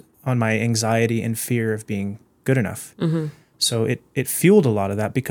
on my anxiety and fear of being good enough. Mm-hmm so it it fueled a lot of that